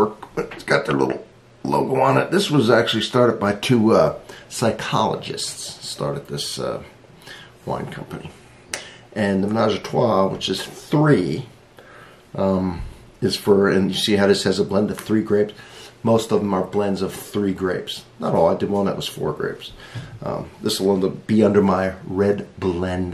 cork, but it's got their little logo on it. This was actually started by two uh, psychologists, started this uh, wine company. And the Menage a Trois, which is three, um, is for, and you see how this has a blend of three grapes? Most of them are blends of three grapes. Not all, I did one that was four grapes. Um, this will end up be under my red blend,